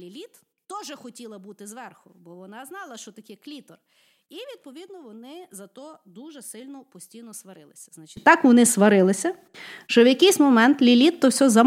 Ліліт теж хотіла бути зверху, бо вона знала, що таке клітор. І відповідно вони зато дуже сильно постійно сварилися. Значить, так вони сварилися, що в якийсь момент Ліліт то все